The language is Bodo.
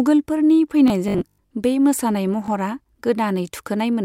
मुगलफोरनि फैनायजों, बे मोसानाय महरा गोदानै थुखोनाय